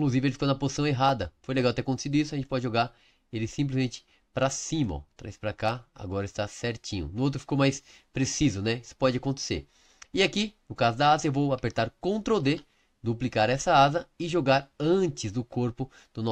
inclusive ele ficou na posição errada. Foi legal ter acontecido isso, a gente pode jogar ele simplesmente para cima, ó. traz para cá, agora está certinho. No outro ficou mais preciso, né? Isso pode acontecer. E aqui, no caso da asa, eu vou apertar Ctrl D, duplicar essa asa e jogar antes do corpo do